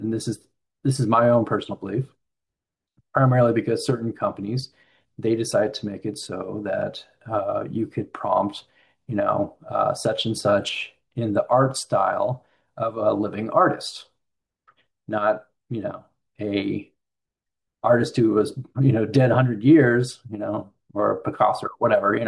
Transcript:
and this is this is my own personal belief, primarily because certain companies, they decide to make it so that uh, you could prompt, you know, uh, such and such in the art style of a living artist, not, you know, a artist who was, you know, dead 100 years, you know, or Picasso or whatever, you